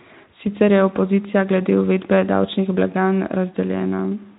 Sicer pa je opozicija glede uvedbe davčnih blagajn razdeljena.